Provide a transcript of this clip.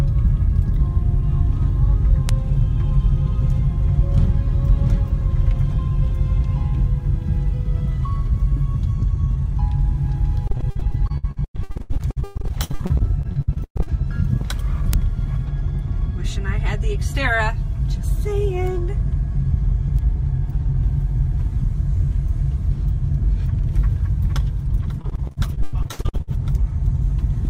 Wish and I had the Xterra. Just saying.